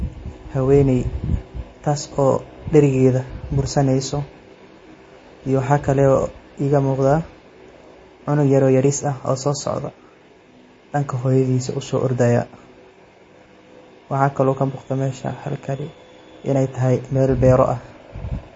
haweeney taasi oo deerigeyha bursaneysoh iyo waxkali oo iga muqdah cunog yaarvoo Yaris aah oo sosocdoh oo danga hoyathisa u so orday waxkali oo kamuqdah meshan beeri inaytahay beer